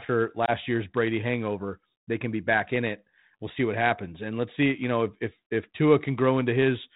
after last year's Brady hangover, they can be back in it. We'll see what happens, and let's see. You know, if if if Tua can grow into his